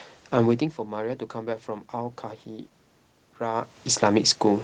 I am waiting for Maria to come back from Al Khairiah Islamic School